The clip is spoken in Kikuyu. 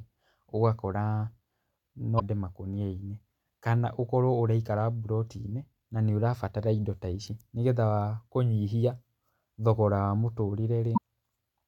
ũgakora no ũhande makũnia-inĩ, kana ũkorwo ũraikara mburoti-inĩ na nĩũrabatara indo ta ici nĩgetha kũnyihia thogora wa mũtũrĩre-rĩ,